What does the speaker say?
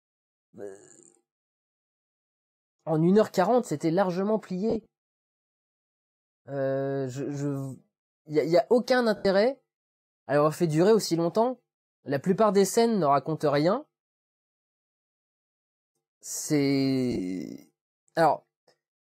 Euh, en 1h40, c'était largement plié. Euh, il je, y a, aucun intérêt à l'avoir fait durer aussi longtemps. La plupart des scènes ne racontent rien. C'est, alors,